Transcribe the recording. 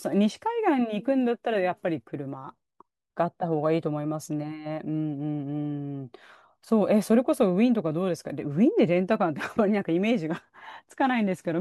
サ、西海岸に行くんだったら、やっぱり車。があった方がいいと思いますね。うんうんうん。そう、え、それこそウィンとかどうですかで、ウィンでレンタカーって あんまりなんかイメージが つかないんですけど、